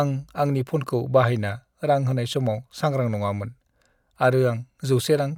आं आंनि फ'नखौ बाहायना रां होनाय समाव सांग्रां नङामोन आरो आं 100 रां